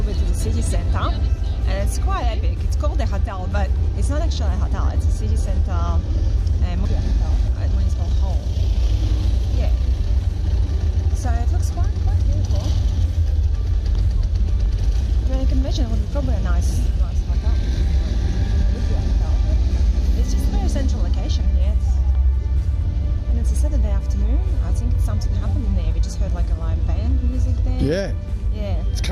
bit to the city center and it's quite epic. It's called a hotel, but it's not actually a hotel, it's a city center um, uh, Yeah. So it looks quite, quite beautiful. it would be probably a nice